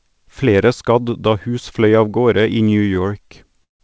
Flere ble skadd da hus fløy av gårde i New York.